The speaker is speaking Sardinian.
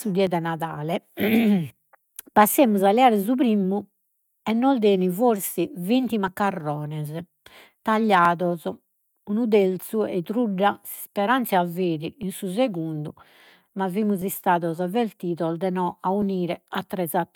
su die de Nadale passemus a leare su primmu e nos dein forsis vinti maccarrones tagliados, unu terzu 'e trudda, s'isperanzia fit in su segundu ma fimus istados avvertidos aunire a tres a